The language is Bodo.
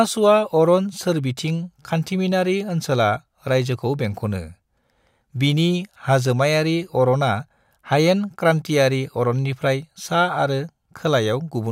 दुंआ-सुवा अरन सोरबिथिं खान्थिमिनारि ओनसोला रायजोखौ बेंखनो; बिनि हाजोमायारि अरना हयेन क्रान्तियारि अरननिफ्राय सा आरो खोलायाव गुबुन